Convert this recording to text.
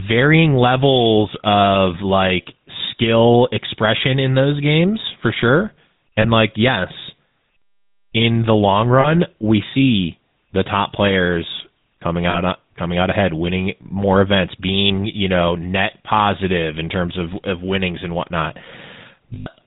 varying levels of like skill expression in those games for sure. And like, yes, in the long run, we see the top players coming out coming out ahead, winning more events, being you know net positive in terms of of winnings and whatnot. But